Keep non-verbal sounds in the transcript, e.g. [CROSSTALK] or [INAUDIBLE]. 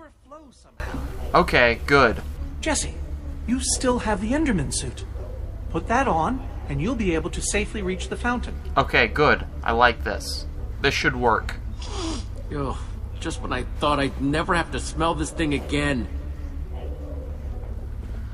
overflow somehow. Okay, good. Jesse, you still have the Enderman suit. Put that on, and you'll be able to safely reach the fountain. Okay, good. I like this. This should work. [GASPS] Ugh, just when I thought I'd never have to smell this thing again.